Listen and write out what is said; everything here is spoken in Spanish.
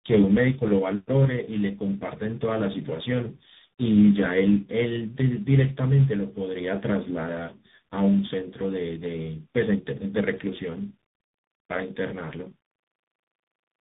que un médico lo valore y le comparten toda la situación y ya él, él de- directamente lo podría trasladar a un centro de, de, pues, a inter- de reclusión para internarlo.